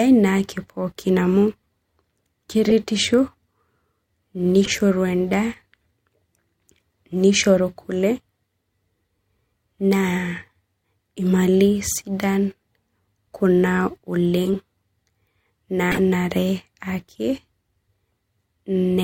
naa amu keretisho neishoru endaa neishoru kule naa imali sidan kuna oleng naanare ake